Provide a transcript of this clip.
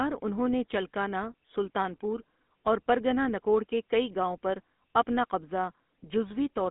کار انہوں نے چلکانہ، سلطان پور اور پرگنہ نکوڑ کے کئی گاؤں پر اپنا قبضہ جزوی طور